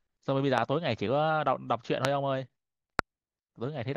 xong rồi bây giờ tối ngày chỉ có đọc đọc truyện thôi ông ơi tối ngày thấy